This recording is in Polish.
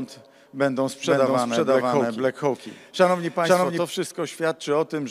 będą sprzedawane Black Hawki. Szanowni Państwo, to wszystko świadczy o tym,